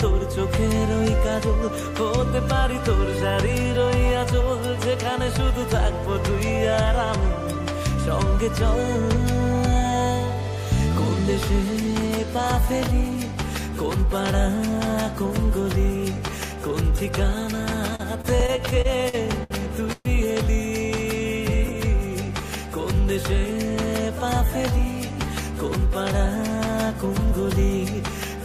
তোর চোখের ওই কাজল হতে পারি তোর শাড়ির ওই আজল যেখানে শুধু থাকবো তুই আর আমি সঙ্গে চল কোন দেশে পা ফেলি কোন পাড়া কোন গলি কোন ঠিকানা থেকে তুই এলি কোন দেশে পা ফেলি কোন পাড়া কোন গলি